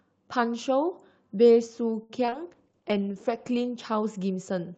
Pan Shou Bey Soo Khiang and Franklin Charles Gimson